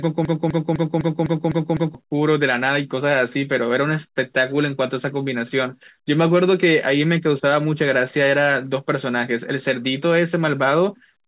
oscuros, de la nada y cosas así, pero era un espectáculo en cuanto a esa combinación. Yo me acuerdo que ahí me causaba mucha gracia, eran dos personajes, el cerdito ese malvado